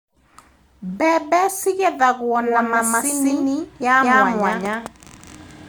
Mbembe cigethagwo na macini ya mwanya.